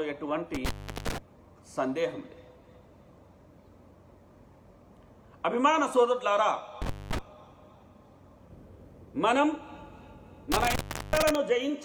ఎటువంటి సందేహం అభిమాన సోదరులారా మనం